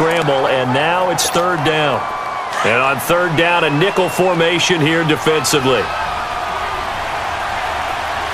scramble, and now it's third down. And on third down, a nickel formation here defensively.